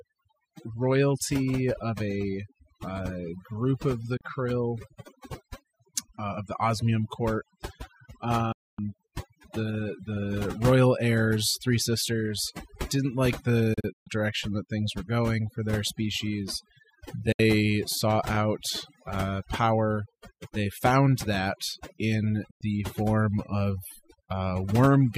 royalty of a a group of the krill uh, of the osmium court um, the the royal heirs three sisters didn't like the the direction that things were going for their species they sought out uh, power they found that in the form of uh, worm